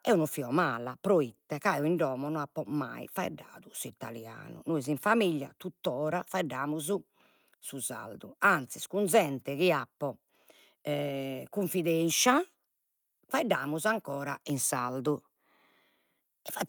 eo non fio mala, proite, ca eo in domo no apo mai faeddadu s'italianu, nois in familia tuttora faeddamus su sardu, anzis cun zente chi apo cunfidenzia faeddamus ancora in sardu, e infattis